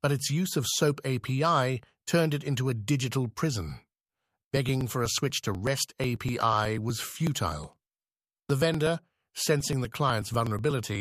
but its use of SOAP API turned it into a digital prison. Begging for a switch to REST API was futile. The vendor, sensing the client's vulnerability,